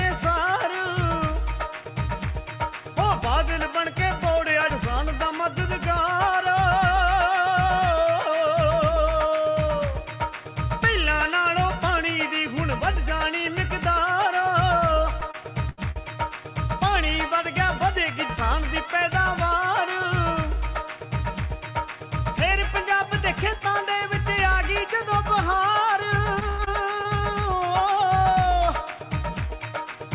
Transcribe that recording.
ਨੇ ਸਾਰ ਉਹ ਬਾਦਲ ਬਣ ਕੇ ਪੋੜਿਆ ਜਸਾਨ ਦਾ ਮਦਦਗਾਰ ਪਹਿਲਾਂ ਨਾਲੋਂ ਪਾਣੀ ਦੀ ਹੁਣ ਵੱਧ ਜਾਣੀ ਮਿਕਦਾਰ ਪਾਣੀ ਵੱਧ ਗਿਆ ਵਧੇਗੀ ਕਿਸਾਨ ਦੀ ਪੈਦਾਵਾਰ